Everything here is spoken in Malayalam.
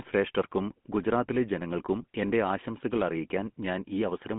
ശ്രേഷ്ഠർക്കും ഗുജറാത്തിലെ ജനങ്ങൾക്കും എന്റെ ആശംസകൾ അറിയിക്കാൻ ഞാൻ ഈ അവസരം